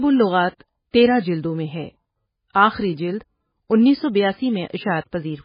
اللغات تیرہ جلدوں میں ہے آخری جلد انیس سو بیاسی میں اشاعت پزیر